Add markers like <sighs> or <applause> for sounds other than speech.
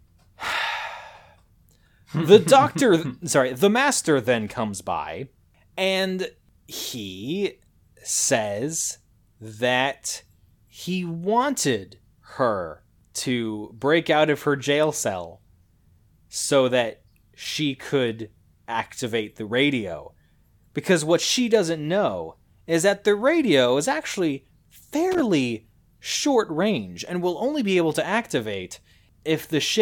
<sighs> the doctor, <laughs> sorry, the master then comes by, and he says that he wanted her to break out of her jail cell so that she could activate the radio. Because what she doesn't know is that the radio is actually fairly short range and will only be able to activate if the ship